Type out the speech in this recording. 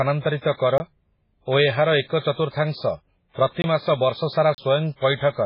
ସ୍ଥାନାନ୍ତରିତ କର ଓ ଏହାର ଏକ ଚତୁର୍ଥାଂଶ ପ୍ରତିମାସ ବର୍ଷ ସାରା ସ୍ୱୟଂ ପଇଠ କର